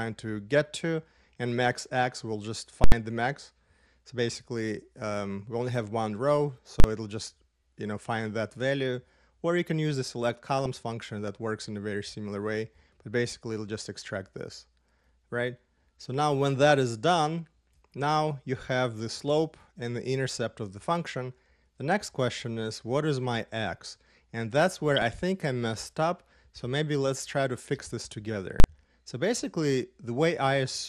to get to and maxx will just find the max. So basically, um, we only have one row, so it'll just you know find that value. Or you can use the select columns function that works in a very similar way, but basically it'll just extract this, right? So now when that is done, now you have the slope and the intercept of the function. The next question is, what is my x? And that's where I think I messed up, so maybe let's try to fix this together. So basically, the way I